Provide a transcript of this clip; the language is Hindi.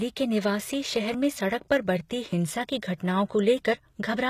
के निवासी शहर में सड़क पर बढ़ती हिंसा की घटनाओं को लेकर घबरा